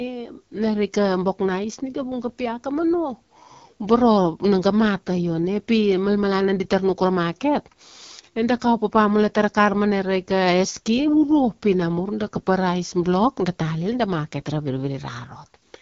go raika boknais di ga vung kapia a komono, uboro Vunagamata. Io na pi, a malmalana di tar nuk ra market, Na da kau papa mule tara kar mana raika eski uro. Pi namur da kapa ra ice-block da talil da market ra virviri ra rot.